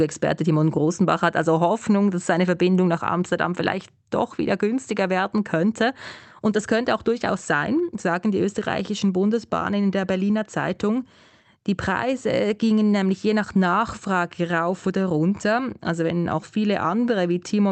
Nachtzugexperte Timon Großenbach hat also Hoffnung, dass seine Verbindung nach Amsterdam vielleicht doch wieder günstiger werden könnte. Und das könnte auch durchaus sein, sagen die österreichischen Bundesbahnen in der Berliner Zeitung. Die Preise gingen nämlich je nach Nachfrage rauf oder runter. Also wenn auch viele andere wie Timo